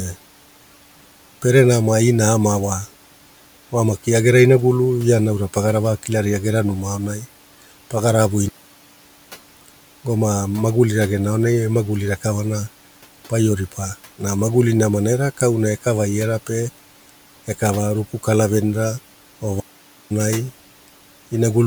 ne pere nama ina ama wa wa maki ia gera inagulu ia naura pagara va kilaria gera numa aonai pagara avuinaria goma maguli ragena aonai emaguli rakavana paio ripa na maguli namana era kauna ekavai era pe ekava rupu kalavenira o aonai inagulu